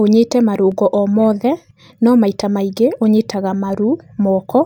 ũnyite marũngo o mothe no maita maingĩ ũnyitaga maru, moko